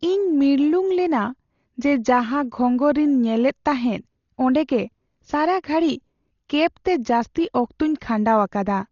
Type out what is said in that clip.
ᱤᱧ ᱢᱤᱨᱞᱩᱝ ᱞᱮᱱᱟ ᱡᱮ ᱡᱟᱸᱦᱟ ᱜᱷᱸᱜᱚᱨ ᱨᱤᱧ ᱧᱮᱞᱮᱫ ᱛᱟᱦᱮᱸ ᱚᱰᱮᱸ ᱜᱮ ᱥᱟᱨᱟ ᱜᱷᱟᱹᱲᱤᱡ ᱠᱮᱹᱵ ᱛᱮ ᱡᱟᱹᱥᱛᱤ ᱚᱠᱛᱚᱧ ᱠᱷᱟᱸᱰᱟᱣ ᱟᱠᱟᱫᱟ ᱾